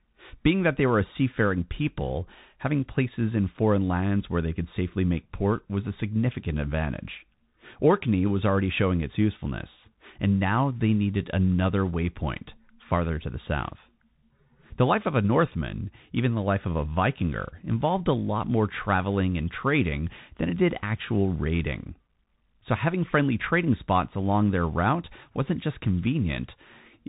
Being that they were a seafaring people, having places in foreign lands where they could safely make port was a significant advantage. Orkney was already showing its usefulness, and now they needed another waypoint farther to the south. The life of a Northman, even the life of a Vikingr, involved a lot more traveling and trading than it did actual raiding. So, having friendly trading spots along their route wasn't just convenient,